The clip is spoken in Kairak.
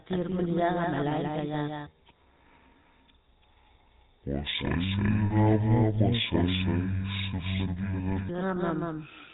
Qa tir mani yak ama laen-ga yak, qosaki qamuk qosaki sa mani qarkanga